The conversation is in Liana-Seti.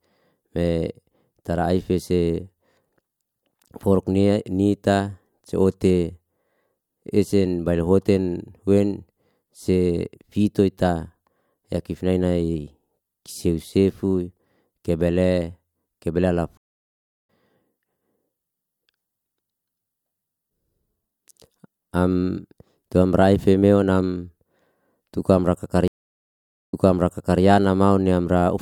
me tara aifese foruk ni e nita ce o te esen balahoten huwen se fito wetei ta yakif ne nai seu sefu kebele kebala lafole am tumrai femeun am tukam raka karya namaun ne amra